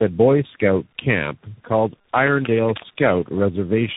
a Boy Scout camp, called Irondale Scout Reservation.